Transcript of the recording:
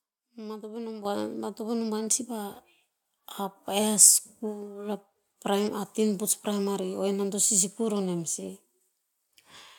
Matop i no buan matop i no nah buan sih pah pa'eh a skul, a tinputz primary. O e nom to sisikur o nem sih.